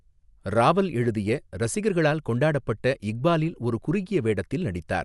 ராவல் எழுதிய ரசிகர்களால் கொண்டாடப்பட்ட இக்பாலில் ஒரு குறுகிய வேடத்தில் நடித்தார்.